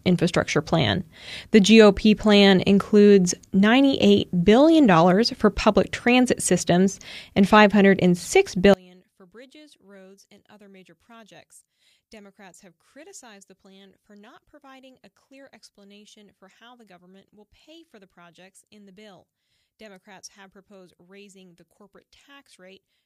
infrastructure plan. The GOP plan includes $98 billion for public transit systems and $506 billion for bridges, roads, and other major projects. Democrats have criticized the plan for not providing a clear explanation for how the government will pay for the projects in the bill. Democrats have proposed raising the corporate tax rate